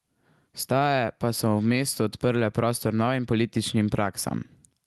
Vstaje pa so v mestu odprle prostor novim političnim praksam.